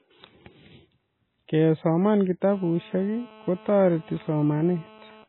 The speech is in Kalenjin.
kesoman kitabusiek kotoreti somanee